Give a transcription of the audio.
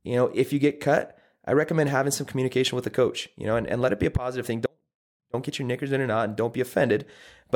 you know, if you get cut, I recommend having some communication with the coach, you know, and, and let it be a positive thing. don't get your knickers in a knot and don't be offended,